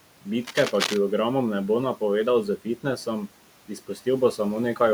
Bitke pa kilogramom ne bo napovedal s fitnesom, izpustil bo samo nekaj